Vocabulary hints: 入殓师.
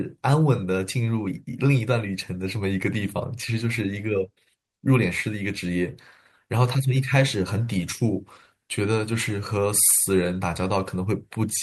安稳的进入一另一段旅程的这么一个地方，其实就是一个入殓师的一个职业。然后他从一开始很抵触，觉得就是和死人打交道可能会不吉